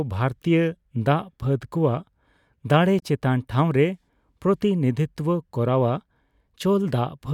ᱵᱷᱟᱨᱛᱤᱭ ᱫᱟᱜ ᱯᱷᱟᱹᱫᱠᱚᱭᱟᱜ ᱫᱟᱲᱮ ᱪᱮᱛᱟᱱᱴᱷᱟᱣᱨᱮᱭ ᱯᱨᱚᱛᱤᱱᱤᱫᱷᱤᱛᱵ ᱠᱚᱨᱟᱣ ᱟ ᱪᱳᱞ ᱫᱟᱜ